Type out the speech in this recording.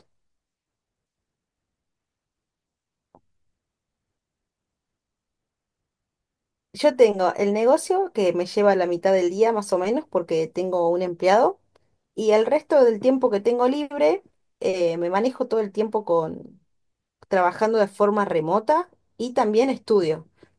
Yo tengo el negocio que me lleva la mitad del día más o menos, porque tengo un empleado, y el resto del tiempo que tengo libre, eh, me manejo todo el tiempo trabajando de forma remota y también estudio.